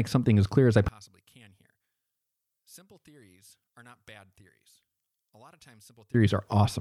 make something as clear as I possibly can here. Simple theories are not bad theories. A lot of times, simple theories are awesome.